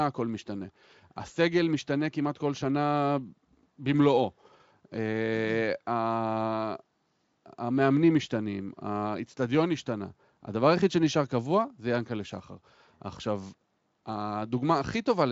הכל משתנה. הסגל משתנה כמעט כל שנה במלואו. אה, המאמנים משתנים, האיצטדיון השתנה. הדבר היחיד שנשאר קבוע זה ינקלה שחר. עכשיו, הדוגמה הכי טובה